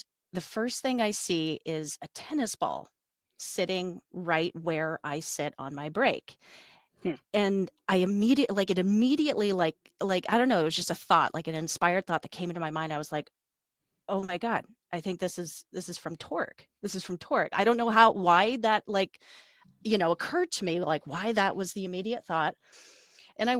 the first thing I see is a tennis ball sitting right where I sit on my break. Hmm. And I immediately, like, it immediately, like, like I don't know, it was just a thought, like an inspired thought that came into my mind. I was like, "Oh my god, I think this is this is from Torque. This is from Torque. I don't know how why that like you know occurred to me like why that was the immediate thought and i